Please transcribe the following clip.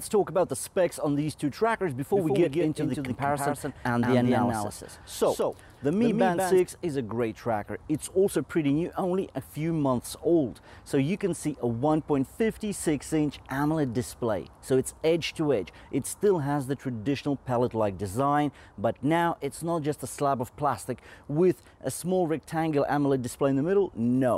talk about the specs on these two trackers before we get into the comparison and the analysis. So the Mi Band 6 is a great tracker. It's also pretty new, only a few months old. So you can see a 1.56 inch AMOLED display. So it's edge to edge. It still has the traditional pellet-like design, but now it's not just a slab of plastic with a small rectangular AMOLED display in the middle. No,